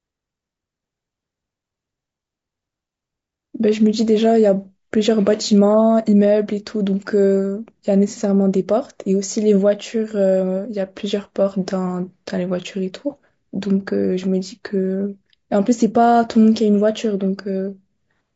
ben, je me dis déjà, il y a plusieurs bâtiments, immeubles et tout, donc euh, il y a nécessairement des portes. Et aussi les voitures, euh, il y a plusieurs portes dans, dans les voitures et tout. Donc euh, je me dis que... Et en plus, c'est pas tout le monde qui a une voiture, donc... euh,